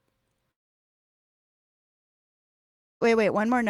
wait, wait. One more